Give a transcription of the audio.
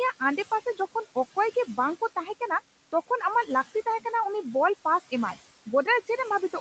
ᱟᱰᱮᱯᱟᱥᱮᱨᱮ ᱡᱚᱠᱷᱚᱱ ᱚᱠᱚᱭᱜᱮ ᱵᱟᱝ ᱠᱚ ᱛᱟᱦᱮᱠᱟᱱᱟ ᱛᱚᱠᱷᱚᱱ ᱟᱢᱟᱜ ᱞᱟᱹᱜᱛᱤ ᱛᱟᱦᱮᱠᱟᱱᱟ ᱩᱱᱤ ᱵᱚᱞ ᱯᱟᱥ ᱮᱢᱟᱭ ᱾ ᱜᱚᱰᱟᱨᱮ ᱪᱮᱫ ᱮᱢ ᱵᱷᱟᱹᱵᱤᱛᱚᱜ